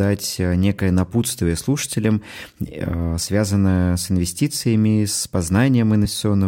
дать а, некое напутствие слушателям, э, связанное с инвестициями, с познанием инвестиционного